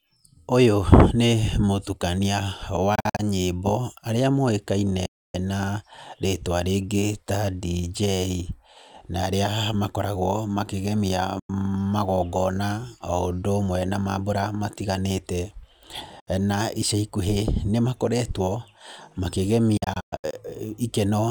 Ũyũ nĩ mũtukania wa nyĩmbo arĩa moĩkaine na, rĩtwa rĩngĩ ta dj, na arĩa makoragwo makĩgemia magongona oũndũ ũmwe na mambura matĩganĩte, na ica ikũhĩ nĩmakoretwo makĩgemia i i ikeno